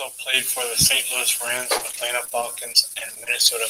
played for the Saint Louis Rams, Atlanta Falcons and Minnesota